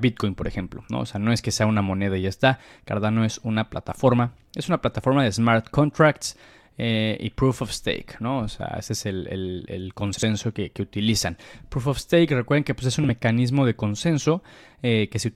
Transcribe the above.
Bitcoin, por ejemplo, ¿no? O sea, no es que sea una moneda y ya está, Cardano es una plataforma, es una plataforma de smart contracts, eh, y Proof of Stake, ¿no? O sea, ese es el, consenso que, utilizan. Proof of Stake, recuerden que pues, es un mecanismo de consenso eh, que se